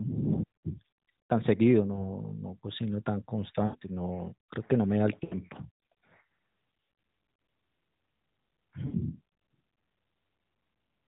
tan seguido, no, no cocino tan constante, no, creo que no me da el tiempo.